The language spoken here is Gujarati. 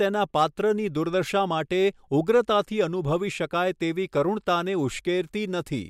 તેના પાત્રની દુર્દશા માટે ઉગ્રતાથી અનુભવી શકાય તેવી કરુણતાને ઉશ્કેરતી નથી.